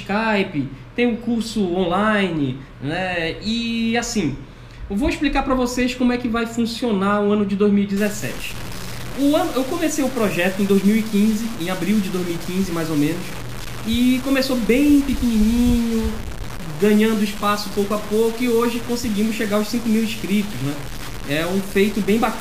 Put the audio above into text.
Skype, tem o curso online, né? E assim, eu vou explicar para vocês como é que vai funcionar o ano de 2017. O ano, eu comecei o projeto em 2015, em abril de 2015 mais ou menos, e começou bem pequenininho, ganhando espaço pouco a pouco, e hoje conseguimos chegar aos 5 mil inscritos, né? É um feito bem